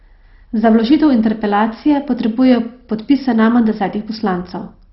Za vložitev interpelacije potrebujejo podpise najmanj desetih poslancev.